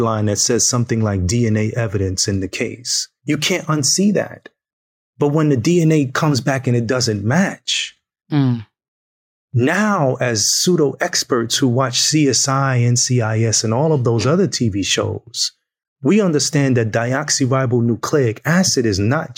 headline that says something like DNA evidence in the case. You can't unsee that. But when the DNA comes back and it doesn't match, mm. now as pseudo experts who watch CSI, NCIS, and all of those other TV shows, we understand that deoxyribonucleic acid is not